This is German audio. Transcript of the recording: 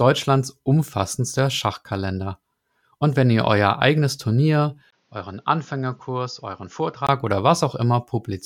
Deutschlands umfassendster Schachkalender. Und wenn ihr euer eigenes Turnier, euren Anfängerkurs, euren Vortrag oder was auch immer publizieren